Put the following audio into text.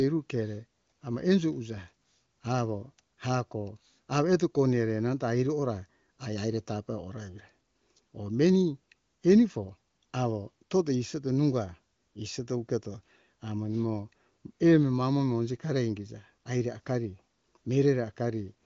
iru kere amo enjo uja awo hako aweto konere nanta iru ora ai aire tapa ore evira oh meni enifo awo toto isate nunga isite uketo amo imo emi mamo mo ijikare ingija aire akari mireri akari